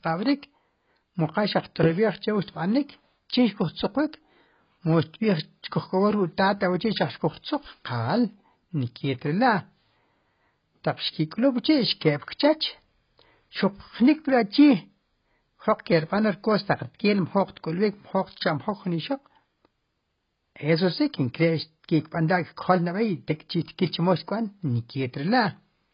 xtq'b'rik, mu qa xaq xtroyb'eey che wu xtb'anik, chin xkuj tzuqwiik, mu xtb'iij xkuj k'ob'ook ruk' taat awa' chi' xaq xkuj rtzuuq. qaal ni keetle'la' taq xki' k'lub' chi' xke'l puk chooch, jnik'pri achii jroq ki' rb'aan rkoos taq rtkeel mjoq tk'ul b'ik, mjo'q tchamb'jook jun ixoq eso si nkere' xki' kb'anla' kk'jool nab'eey tekchi' xtkiil chemo xtkb'an ni nkee tlila'